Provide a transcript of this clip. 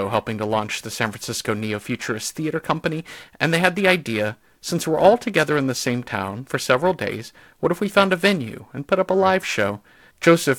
helping to launch the San Francisco Neo Futurist Theater Company, and they had the idea since we're all together in the same town for several days, what if we found a venue and put up a live show? Joseph